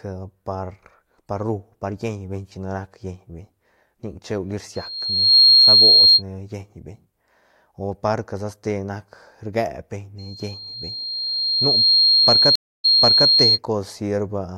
par rrú par llein beñ china rac llein beñ cheu li rsiacne rsagosne llein beñ o par ca sa ste nac rgep beñne llein beñ nu par cate cosh sirb